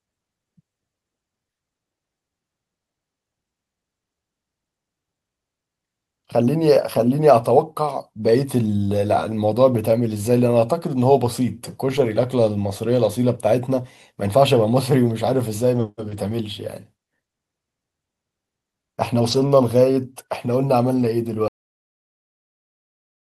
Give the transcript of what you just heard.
خليني خليني اتوقع بقيه ال- لا، الموضوع بيتعمل ازاي لان اعتقد ان هو بسيط الكشري الاكله المصريه الاصيله بتاعتنا ما ينفعش ابقى مصري ومش عارف ازاي ما بيتعملش يعني احنا وصلنا لغايه احنا قلنا عملنا ايه دلوقتي